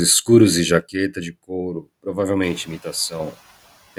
escuros e jaqueta de couro, provavelmente imitação,